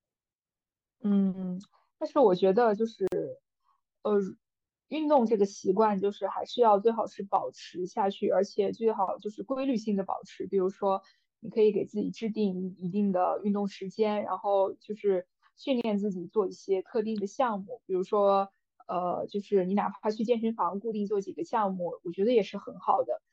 嗯，但是我觉得就是，呃，运动这个习惯就是还是要最好是保持下去，而且最好就是规律性的保持。比如说，你可以给自己制定一定的运动时间，然后就是训练自己做一些特定的项目，比如说，呃，就是你哪怕去健身房固定做几个项目，我觉得也是很好的。